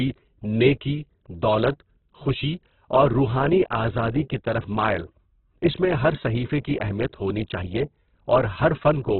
نیکی، دولت، خوشی اور روحانی آزادی کی طرف مائل، اس میں ہر صحیفے کی اہمیت ہونی چاہئے اور ہر فن کو